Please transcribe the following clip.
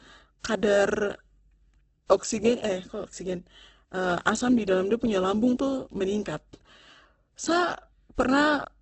kadar oksigen kok oksigen asam di dalam de punya lambung tuh meningkat sa pernah